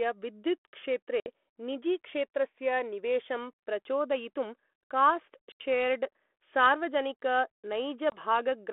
विद्युत्क्षेत्रे निजीक्षेत्रस्य निवेशं प्रचोदयितुं कास्ट् शेर्ड् सार्वजनिकनैजभागग्रहणप्रारूपं